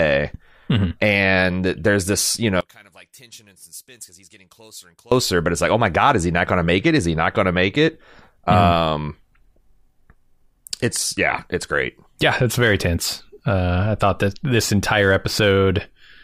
day. Mm-hmm. And there's this, you know, kind of like tension and suspense because he's getting closer and closer. But it's like, oh my god, is he not going to make it? Is he not going to make it? Mm-hmm. Um, it's yeah, it's great. Yeah, it's very tense. Uh, I thought that this entire episode,